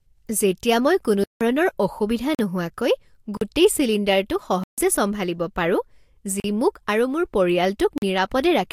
যেতিয়া মই কোনো ধৰণৰ অসুবিধা নোহোৱাকৈ গোটেই চিলিণ্ডাৰটো সহজে চম্ভালিব পাৰোঁ যি মোক আৰু মোৰ পৰিয়ালটোক নিৰাপদে